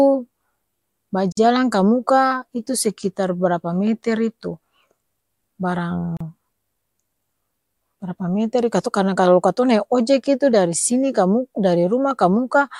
itu, bajalang kamuka itu sekitar barapa meter itu? Barang barapa meter karna kalo katong nae ojek itu dari sini kamuk, dari ruma ka muka,